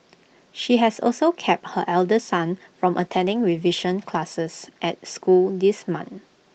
she has also kept her elder son from attending revision classes at school this month